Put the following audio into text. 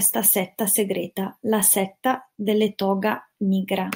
questa setta segreta, la setta delle Toga Nigra.